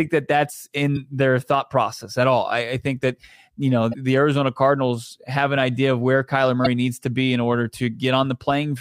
think that that's in their thought process at all. I, I think that you know the Arizona Cardinals have an idea of where Kyler Murray needs to be in order to get on the playing